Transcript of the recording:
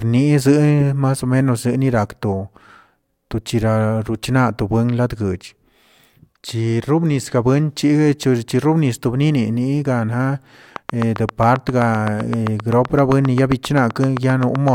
nizə nma menos yinirakto to chira ritnato wen zochə chi robniska wenchi gue che xobgastnini ni gana ede partga gropawenni ya chinake yano